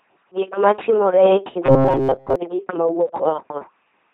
Gik ma timore e kind oganda, kod gik ma wuok oko.